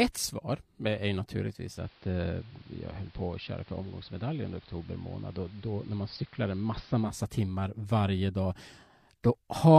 Ett svar är ju naturligtvis att eh, jag höll på att köra för omgångsmedaljen under oktober månad och då när man cyklar en massa, massa timmar varje dag då har